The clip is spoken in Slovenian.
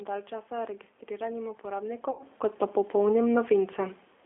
dalj časa registriranim uporabnikom, kot pa popolnim novincem.